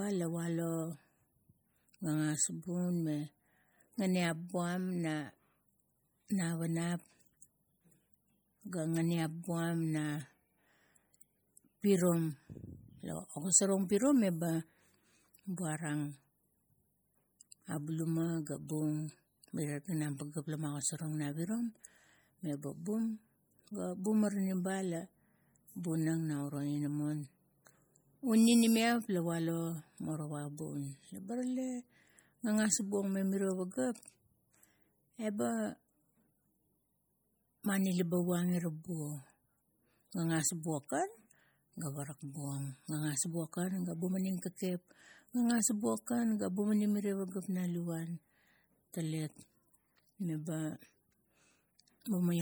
la valo gagas bun me gaiap buam na navariap ga garieap buam na pirom, la ogasor ong pirom meba buarang, abuluma ga pung, mirier gamam pagaep la magosar na pirom meba bum ga bumaralim ba la bunang nauro inamon, un ninimiap la walo morowa bun. Leba rale gagas bung memirio pagaep eba manin leba puang ira buo, gagas buong kan ga parak buong, gagas buong kan ga bumaning kekep, gagas buong kan ga bumaning merie pageap na luvuan. Tlet meba mumaiong